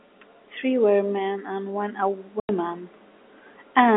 Three were men and one a woman, and